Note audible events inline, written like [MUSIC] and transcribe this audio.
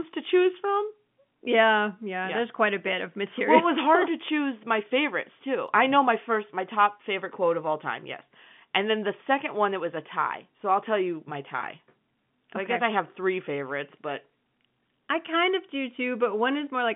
to choose from. Yeah, yeah, yeah, there's quite a bit of material. Well, it was hard to [LAUGHS] choose my favorites too. I know my first, my top favorite quote of all time, yes, and then the second one it was a tie. So I'll tell you my tie. okay. I guess I have three favorites, but I kind of do too. But one is more like